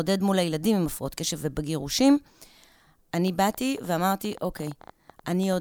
מול הילדים עם הפרעות קשב ובגירושים. אני באתי ואמרתי, אוקיי, אני